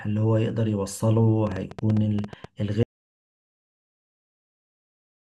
اللي هو يقدر يوصله هيكون ال- الغش